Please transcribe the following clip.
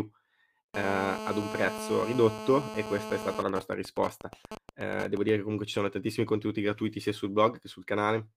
eh, ad un prezzo ridotto e questa è stata la nostra risposta. Eh, devo dire che comunque ci sono tantissimi contenuti gratuiti sia sul blog che sul canale